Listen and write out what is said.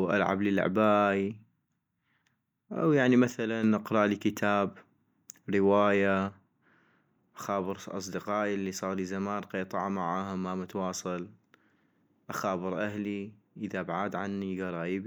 العبلي لعباي ، أو مثلا اقرالي كتاب ، رواية ، اخابر اصدقائي الي صاغلي زمان قيطعا معاهم ما متواصل، اخابر اهلي اذا بعاد عني كرايبي